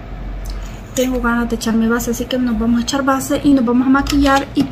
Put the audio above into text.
tengo ganas de echarme base, así que nos vamos a echar base y nos vamos a maquillar y